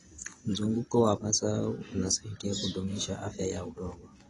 Mzunguko wa mazao unasaidia kudumisha afya ya udongo.